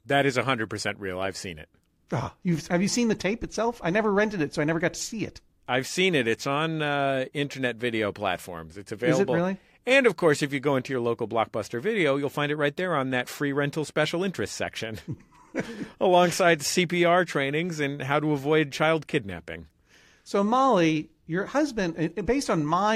That is 100% real. I've seen it. Oh, you've, have you seen the tape itself? I never rented it, so I never got to see it. I've seen it. It's on uh, internet video platforms. It's available. It really? And of course, if you go into your local Blockbuster video, you'll find it right there on that free rental special interest section, alongside CPR trainings and how to avoid child kidnapping. So, Molly, your husband, uh, based on my